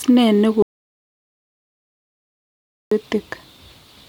nee negonu antidiuretic ?